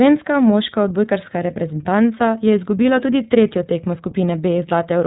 Slovenska moška odbojkarska reprezentanca je izgubila tudi tretjo tekmo skupine B zlate